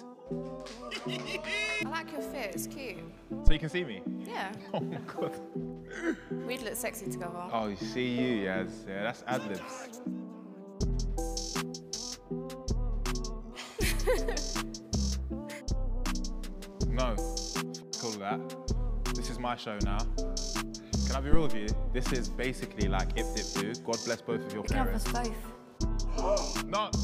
I like your fit, it's cute. So you can see me? Yeah. Oh my god. We'd look sexy together. Oh, you see you, yes. Yeah, that's ad libs. no, call that. This is my show now. Can I be real with you? This is basically like if Dip Do. God bless both of your you parents. Can have us both. no.